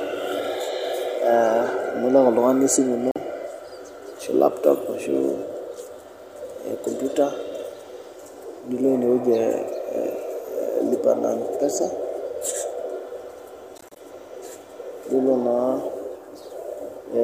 amu ilo ake oltungani esimu ino, ashu laptop ashu komputa, nilo ineweji elipa na mpesa ,nilo naa